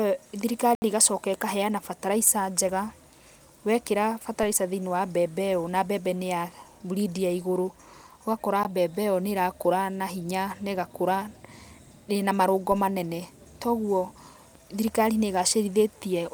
ĩyo thirikari ĩgacoka ĩkaheana bataraica njega. Wekĩra bataraica thĩini wa mbembe ĩyo na mbembe nĩ ya breed ya igũrũ, ũgakora mbembe ĩyo nĩ ĩrakũra na hinya na ĩgakũra ĩna marũngo manene. Toguo thirikari nĩ ĩgacĩrithĩtie